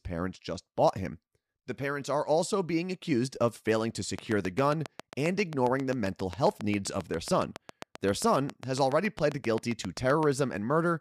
parents just bought him. The parents are also being accused of failing to secure the gun and ignoring the mental health needs of their son. Their son has already pled guilty to terrorism and murder